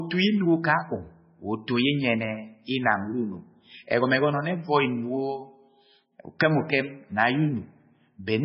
Utu yẹ nugo kagọng wa utu yẹ nyẹnẹ ina nwẹ uru unugo. Ẹgọmọ ẹgọnọ nẹ ẹvọi nugo ukemujam nẹ ayẹ unuk but